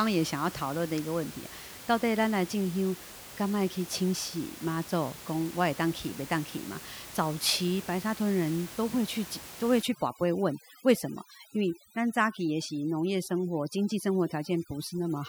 刚也想要讨论的一个问题，到底来来进香。干麦去清洗妈祖，讲我也当去，没当去嘛。早期白沙屯人都会去，都会去宝贝问为什么？因为那扎吉也是农业生活、经济生活条件不是那么